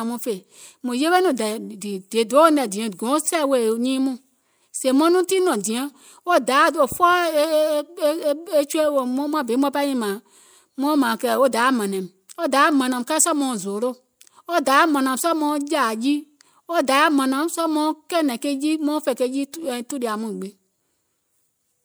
mùŋ yewe nɔŋ dìì dè deèuŋ nɛ̀ diɛŋ gè dayȧ sɛ̀ wèè nyiiŋ mɔɔ̀ŋ, sèè maŋ nɔŋ tiiŋ nɔ̀ŋ diɛŋ wo dayȧ wo dayȧ mȧnȧùm kɛɛ sɔɔ̀ mauŋ zoolò, wo dayȧ mȧnȧùm kɛɛ sɔɔ̀ mauŋ jȧȧ jii, wo dayȧ mȧnȧùm kɛɛ sɔɔ̀ mauŋ fè ke jii tùlia mɔɛ̀ŋ gbiŋ,